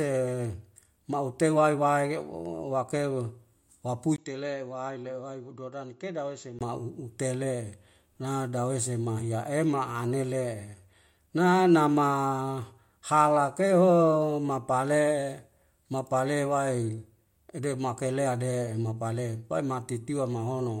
ma'ute wae wae eo wakewa waipute le wahai le uha'awai le uha'wai dodan ke dawese se mau'u u tele na dawese mahiya ema anele na nama halake ho mapale mapale wae ede makelea de mapale pai matitiwa mahono